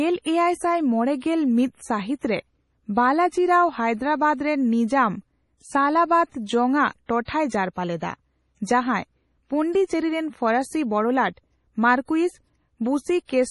ᱜᱮᱞ ᱮᱭᱟᱭ ᱥᱟᱭ ᱢᱚᱲᱮᱜᱮᱞ ᱢᱤᱛ ᱥᱟᱹᱦᱤᱛ ᱨᱮ ᱵᱟᱞᱟᱡᱤ ᱨᱟᱣ ᱦᱟᱭᱫᱟᱨᱟᱵᱟᱫ ᱨᱮᱱ ᱱᱤᱡᱟᱢ ᱥᱟᱞᱟᱵᱟᱫ ᱡᱚᱝ ᱟᱜ ᱴᱚᱴᱷᱟᱭ ᱡᱟᱨᱯᱟ ᱞᱮᱫᱟ ᱾ ᱡᱟᱸᱦᱟᱭ ᱯᱚᱱᱰᱤᱪᱮᱨᱤ ᱨᱮᱱ ᱯᱷᱚᱨᱟᱥᱤ ᱵᱚᱲᱞᱟᱴ ᱢᱟᱨᱠᱩᱤᱥ ᱵᱩᱥᱤᱼᱠᱮᱥᱴᱮᱞᱱᱟᱣ